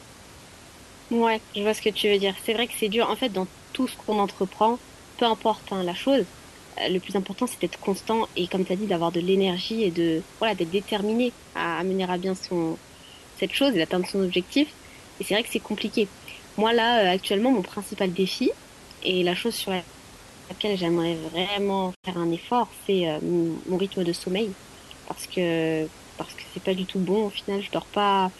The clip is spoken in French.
Ouais, je vois ce que tu veux dire. C'est vrai que c'est dur. En fait, dans tout ce qu'on entreprend, peu importe hein, la chose, euh, le plus important, c'est d'être constant et, comme tu as dit, d'avoir de l'énergie et de, voilà, d'être déterminé à, à mener à bien son, cette chose et d'atteindre son objectif. Et c'est vrai que c'est compliqué. Moi, là, euh, actuellement, mon principal défi et la chose sur laquelle j'aimerais vraiment faire un effort, c'est euh, mon mon rythme de sommeil. Parce que, parce que c'est pas du tout bon. Au final, je dors pas.